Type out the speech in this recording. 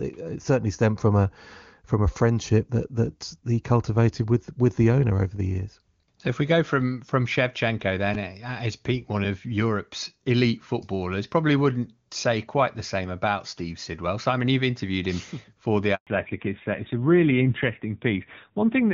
it, it certainly stemmed from a from a friendship that that he cultivated with with the owner over the years. So if we go from from Shevchenko, then eh, at his peak, one of Europe's elite footballers, probably wouldn't say quite the same about Steve Sidwell. Simon, you've interviewed him for the Athletic. It's a, uh, it's a really interesting piece. One thing